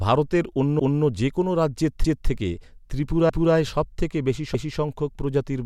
ভারতের অন্য যে কোনও রাজ্যের থেকে, ত্রিপুরায় সব থেকে বেশি সংখ্যক প্রজাতির